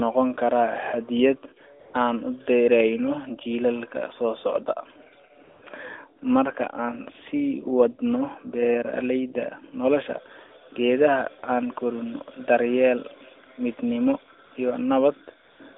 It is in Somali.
noqon karaa hadiyad aan u direyno jiilalka soo socda. Marka, aan sii wadno beeraleyda nolosha geedaha. Aan korino daryeel, midnimo, iyo nabad.